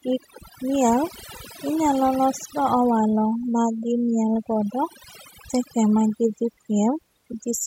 gik miel inyalo losgo owalo magimiel godo seche magidhi piem gi